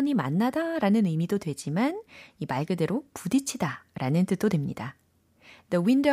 만나다 라는 의미도 되지만, 이 말 그대로 부딪히다 라는 뜻도 됩니다. The window